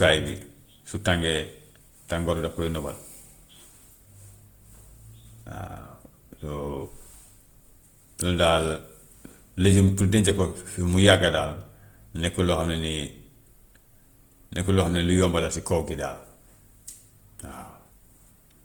bi su tàngee tàngoor bi daf koy nëbal. Waaw loolu daal lejum pour denc ko mu yàgga daal nekkul loo xam ne nii nekkul loo xam ne lu yomb la si kow gi daal waaw.